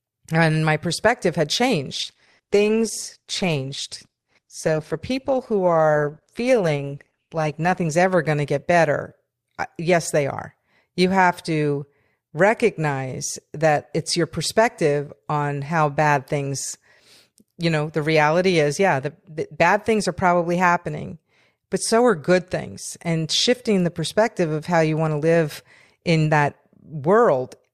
and my perspective had changed. Things changed. So for people who are feeling like nothing's ever going to get better, uh, yes, they are. You have to recognize that it's your perspective on how bad things, you know, the reality is, yeah, the, the bad things are probably happening, but so are good things. And shifting the perspective of how you want to live in that world